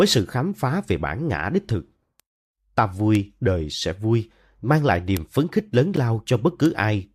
với sự khám phá về bản ngã đích thực. Ta vui, đời sẽ vui, mang lại niềm phấn khích lớn lao cho bất cứ ai